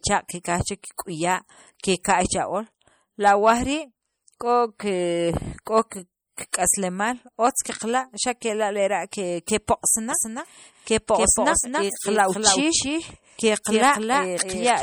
kechaaq', kikaj chek kik'uya', keka'y cha ool, li awaj rii' k'o ke k'o ke kik'aslemaal, otz qaqila' xa' kela' lera' kepoq'sinaq, kepoq'sinaq y qalawchiij, qe qila' qaya'